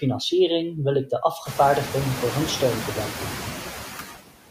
financiering wil ik de afgevaardigden voor hun steun bedanken.